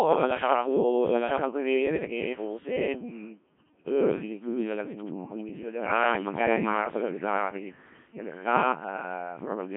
lasciato, lasciato credere che fosse un early 2021, quindi febbraio, magari marzo al più tardi in realtà eh, probabilmente